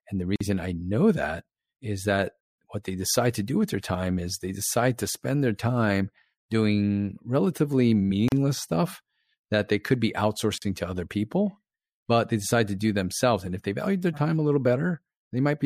And the reason I know that is that what they decide to do with their time is they decide to spend their time doing relatively meaningless stuff that they could be outsourcing to other people, but they decide to do themselves. And if they valued their time a little better, they might be